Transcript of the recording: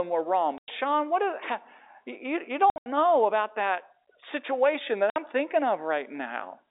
we're wrong? Sean, what is, you, you don't know about that situation that I'm thinking of right now.